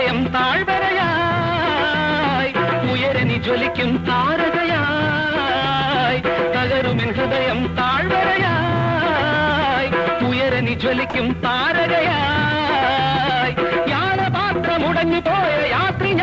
താഴ്വരയായി ഉയരനി ജ്വലിക്കും താരകയായി നഗരുമെൻ ഹൃദയം താഴ്വരയായി ഉയരനി ജ്വലിക്കും താരകയായി ജ്ഞാനപാത്രമുടഞ്ഞു പോ